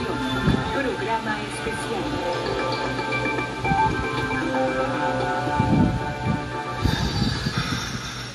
しを